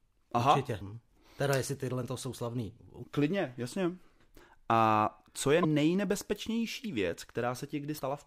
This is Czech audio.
Aha, Určitě. Hmm. Teda jestli tyhle to jsou slavný. U Klidně, jasně. A co je nejnebezpečnější věc, která se ti kdy stala v